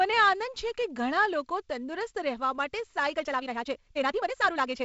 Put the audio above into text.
મને આનંદ છે કે ઘણા લોકો તંદુરસ્ત રહેવા માટે સાઈકલ ચલાવી રહ્યા છે. તેનાથી મને સારું લાગે છે.